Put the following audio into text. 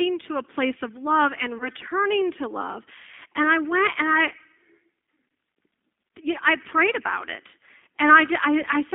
to a place of love and returning to love. And I went and I, you know, I prayed about it. And I, I, I said,